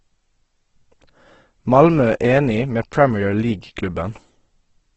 Malmö enig med Premier League-klubben.